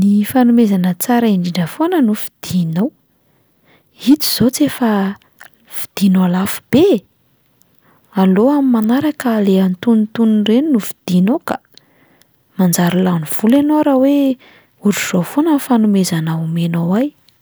“Ny fanomezana tsara indrindra foana no fidinao. Ito izao tsy efa vidianao lafo be? Aleo amin'ny manaraka le antonontonony ireny no vidianao ka! Manjary lany vola ianao raha hoe ohatr'izao foana ny fanomezana omenao ahy."